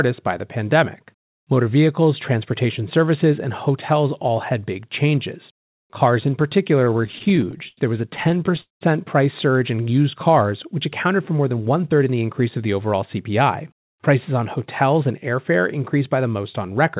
by the pandemic. Motor vehicles, transportation services, and hotels all had big changes. Cars in particular were huge. There was a 10% price surge in used cars, which accounted for more than one third in the increase of the overall CPI. Prices on hotels and airfare increased by the most on record